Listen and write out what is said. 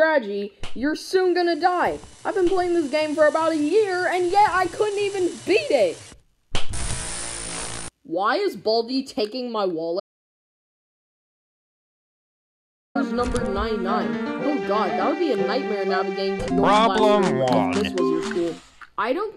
strategy, you're soon gonna die. I've been playing this game for about a year, and yet I couldn't even beat it! Why is Baldi taking my wallet doors numbered 99? Oh god, that would be a nightmare navigating to Problem one. If this was your school. I don't